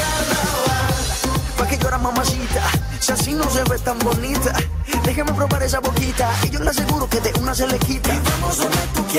es tan bonita. Déjeme probar esa boquita y yo le aseguro que de una se le quita. Y vamos donde tú